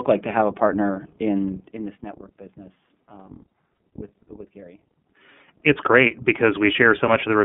like to have a partner in in this network business um, with with Gary? it's great because we share so much of the